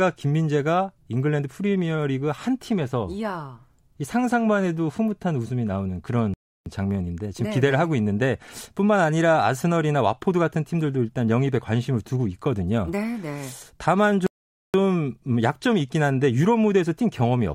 김민재가 잉글랜드 프리미어리그 한 팀에서 이야. 이 상상만 해도 흐뭇한 웃음이 나오는 그런 장면인데 지금 네. 기대를 하고 있는데 뿐만 아니라 아스널이나 와포드 같은 팀들도 일단 영입에 관심을 두고 있거든요. 네, 네. 다만 좀 약점이 있긴 한데 유럽 무대에서 뛴 경험이